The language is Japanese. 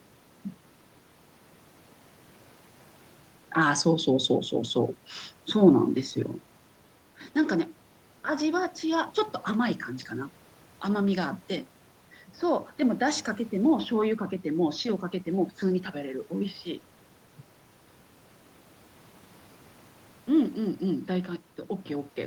ああ、そうそうそうそうそう。そうなんですよ。なんかね、味は違う、ちょっと甘い感じかな。甘みがあって。そう、でも、だしかけても、醤油かけても、塩かけても、普通に食べれる。美味しい。うんうんうん、大体、オッケーオッケ